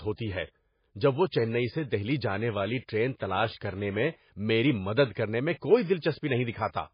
ہوتی ہے جب وہ چنئی سے دہلی جانے والی ٹرین تلاش کرنے میں میری مدد کرنے میں کوئی دلچسپی نہیں دکھاتا۔